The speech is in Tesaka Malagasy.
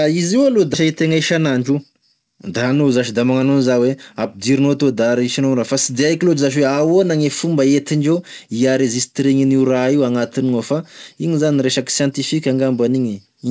Izy io aloha ampiasaitegna isanandro io, da anao zasy da magnano an'izà oe ampidirinao toa da raisinao raha fa sy de haiko lôtry zase ahoana gne fomba hentindreo hiarezistrena an'io raha ioagnatiny gn'ao fa igny zany resaky siantifika ngambany igny e,